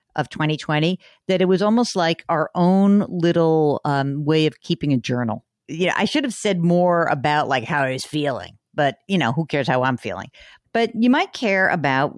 of 2020, that it was almost like our own little um, way of keeping a journal. Yeah, you know, I should have said more about like how I was feeling, but you know, who cares how I'm feeling? but you might care about